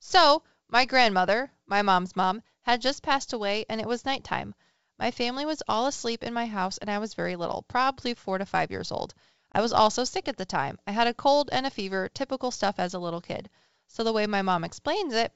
so my grandmother, my mom's mom, had just passed away and it was nighttime. My family was all asleep in my house and I was very little, probably four to five years old. I was also sick at the time. I had a cold and a fever, typical stuff as a little kid. So, the way my mom explains it,